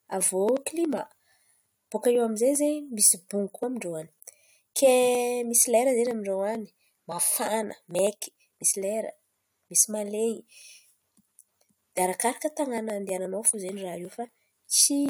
avô klimà. Baka iô aminjay zen̈y misy bongo koa amin-drô an̈y. Ka misy lerany zen̈y amin-dro an̈y mafana maiky, misy lera misy malen̈y. Arakaraka tanàn̈a andihanan̈ao fo zen̈y raha iô fa tsisy